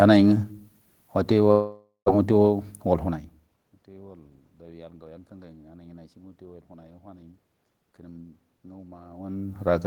hinai nge wute wayel fadonge wal hinai wute dau ri yel ngenai yen kingai ngenai ngenai ci nge wal henai honai kimum nge won